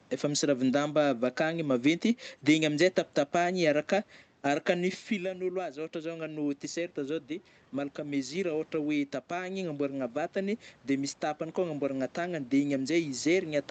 efa misy ravindamba bakany maventy, de igny amnjai taptapahigny araka- arkany filanôlo azy ôhatra zao agnano ti-shirt zao de, malka mesure ôhatra oe tapahigny agnamboaragna vatagny de misy tapany koa agnamboaragna tagnany de igny amnjay i zerign'